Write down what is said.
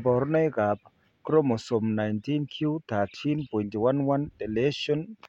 kaborunoik ab Chromosome 19q13.11 deletion